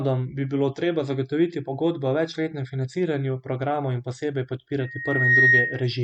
zavodom bi bilo treba zagotoviti pogodbe o večletnem financiranju programov in posebej podpirati prve in druge režije.